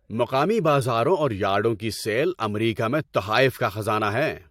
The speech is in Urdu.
مقامی بازاروں اور یارڈوں کی سیل امریکہ میں تحائف کا خزانہ ہیں۔